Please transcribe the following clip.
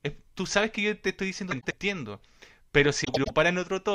es- tú sabes que yo te estoy diciendo te entiendo, pero si lo ocupara en otro